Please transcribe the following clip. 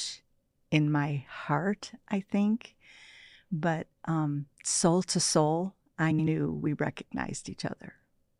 in my heart, I think but um, soul to soul, I knew we recognized each other